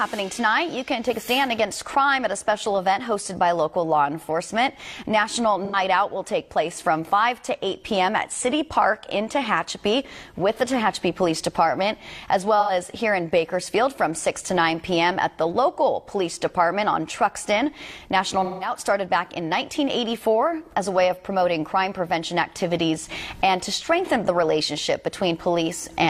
happening tonight, you can take a stand against crime at a special event hosted by local law enforcement. National Night Out will take place from 5 to 8 p.m. at City Park in Tehachapi with the Tehachapi Police Department, as well as here in Bakersfield from 6 to 9 p.m. at the local police department on Truxtun. National Out started back in 1984 as a way of promoting crime prevention activities and to strengthen the relationship between police